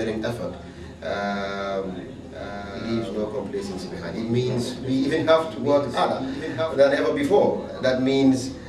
pioneering effort. Um, leaves no complacency behind. It means we even have to work harder than ever before. That means